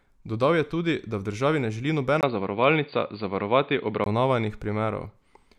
Dodal je tudi, da v državi ne želi nobena zavarovalnica zavarovati obravnavanih primerov.